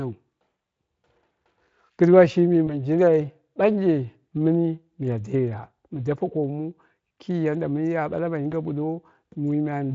kɨduwa shimi mɨn jindai ɓanje mi'ni miya dera mɨ dape koomu ki yadda mɨn ya ɓala ma yinge ɓullo mu, me an